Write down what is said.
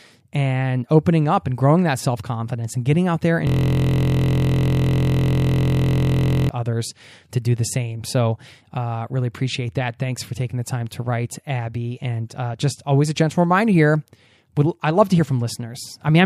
and opening up and growing that self confidence and getting out there and others to do the same. So, uh, really appreciate that. Thanks for taking the time to write, Abby. And uh, just always a gentle reminder here. I love to hear from listeners. I mean, I